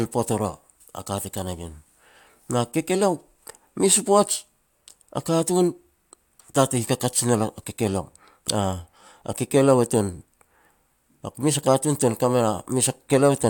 pot er a ka te ka na ien. Na kekeleo, mes u poaj a katun tatei hikakat sil er a kekeleo, uuh. A kekeleo e tuan mes a katun tuan ka me na mes, mes a kekeleo tuan